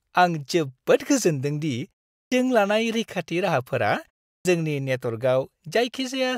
आं जोबोद गोजोनदों दि जों लानाय रैखाथि राहाफोरा जोंनि नेटअवार्कआव जायखिजाया